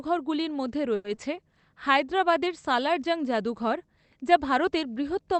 জাদুঘরগুলির মধ্যে রয়েছে হায়দ্রাবাদের সালার জং জাদুঘর, যা ভারতের বৃহত্তমগুলির